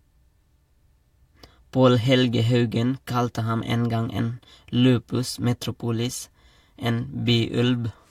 Paal Helge Haugen kalte ham en gang en lupus metropolis, en byulv.